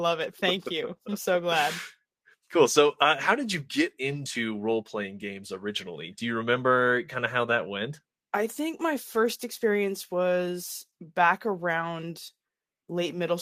love it. Thank you. I'm so glad. Cool. So, uh, how did you get into role playing games originally? Do you remember kind of how that went? I think my first experience was back around late middle